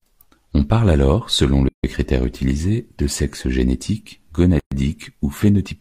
On parle alors, selon le critère utilisé, de sexe génétique, gonadique ou phénotypique.